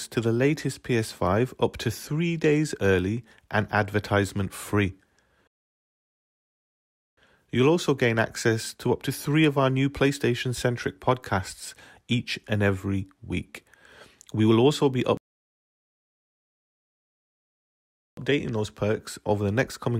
to the latest PS5 up to three days early and advertisement free. You'll also gain access to up to three of our new PlayStation centric podcasts each and every week. We will also be updating those perks over the next coming